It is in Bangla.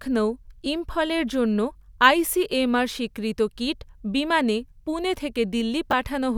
লক্ষৌ, ইম্ফলের জন্য আইসিএমআর স্বীকৃত কিট বিমানে পুণে থেকে দিল্লি পাঠানো